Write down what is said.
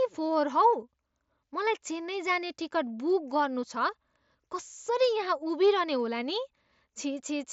फोहोर हौ! मलाई चेन्नई जाने टिकट बुक गर्नू छ, कसरी यहाँ उभिरहने होला नि! छिः छिः